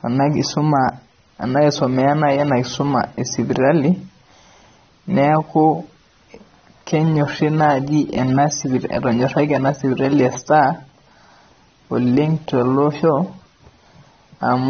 anaa aitumia ena kisuma esipitali, neeku kenyorri naaji entonyoraki enaa sipitali ee star oleng tolosho amu